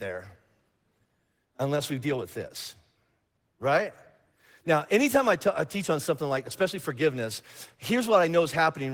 there, unless we deal with this, right? Now, anytime I, t- I teach on something like, especially forgiveness, here's what I know is happening